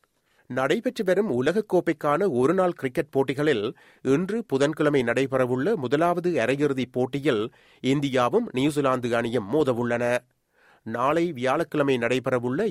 நடைபெற்று வரும் உலகக்கோப்பைக்கான ஒருநாள் கிரிக்கெட் போட்டிகளில் இன்று புதன்கிழமை நடைபெறவுள்ள முதலாவது அரையிறுதிப் போட்டியில் இந்தியாவும் நியூசிலாந்து அணியும் மோதவுள்ளன நாளை வியாழக்கிழமை நடைபெறவுள்ள